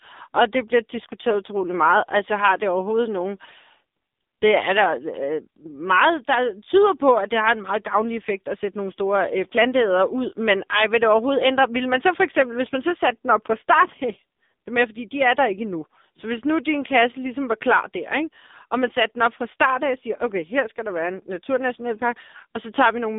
Og det bliver diskuteret utrolig meget. Altså har det overhovedet nogen... Det er der øh, meget, der tyder på, at det har en meget gavnlig effekt at sætte nogle store planteder øh, planteæder ud, men ej, vil det overhovedet ændre? Vil man så for eksempel, hvis man så satte den op fra start af, det er mere, fordi de er der ikke nu. Så hvis nu din kasse ligesom var klar der, ikke? og man satte den op fra start af og siger, okay, her skal der være en naturnationalpark, og så tager vi nogle